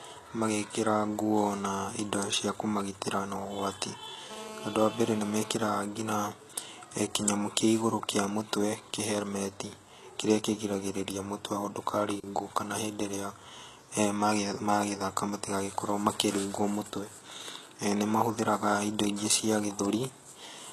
magĩkĩra nguo na indo cia kũmagitĩra na ũgwati. Andũ a mbere nĩ mekĩraga nginya kĩnyamũ kĩa igũrũ kĩa mutwe, kĩhelmeti kĩrĩa kĩgiragĩrĩria mũtwe ndũkaringwo kana hĩndĩ ĩrĩa maragĩthaka matigagĩkorwo makĩringwo mũtwe. Nĩ mahũthĩraga indo ingĩ cia gĩthũri,